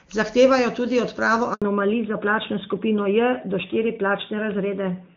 Zahtevajo tudi odpravo anomalij za plačno skupino J do štiri plačne razrede.